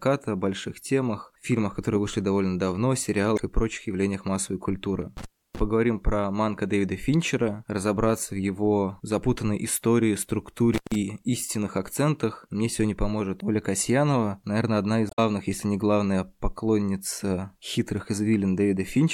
проката, больших темах, фильмах, которые вышли довольно давно, сериалах и прочих явлениях массовой культуры. поговорим про манка Дэвида Финчера, разобраться в его запутанной истории, структуре и истинных акцентах. Мне сегодня поможет Оля Касьянова, наверное, одна из главных, если не главная, поклонница хитрых извилин Дэвида Финчера,